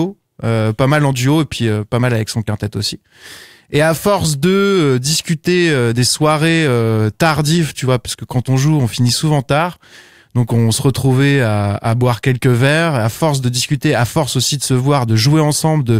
Euh, pas mal en duo et puis euh, pas mal avec son quintet aussi. Et à force de euh, discuter des soirées tardives, tu vois, parce que quand on joue, on finit souvent tard. Donc on se retrouvait à, boire quelques verres, à force de discuter, à force aussi de se voir, de jouer ensemble, de